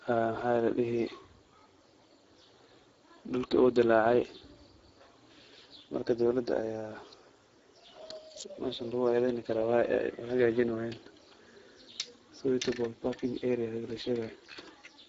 maxa ladhihi, dhulki uu dilaacay marka dowlada aya meshan lugu edeyni karaa ayaka aya hagajini wayen so itakuwa parking area lashegay